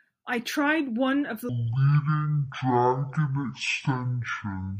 I tried one of the leading Dragon extensions